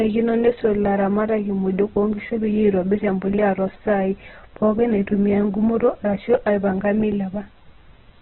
Kenarikino nesot ilaramatak imodiok oonkishu peyie eitobir empulia too sai pookin, aitumia engumoto arashu aipanga meilepa.